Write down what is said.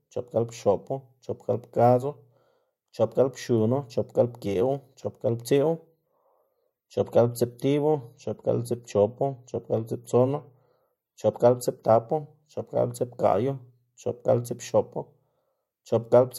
chopgalpxopu, chopgalpgadz, chopgalpxunu, chopgalpgeꞌwu, chopgalptsiꞌwu, chopgalptsiꞌptibu, chopgalptsiꞌpchopu, chopgalptsiꞌptsonu, chopgalptsiꞌptapu, chopgalptsiꞌpgaꞌyu, chopgalptsiꞌpxopu, chopgalptsiꞌpgadzu,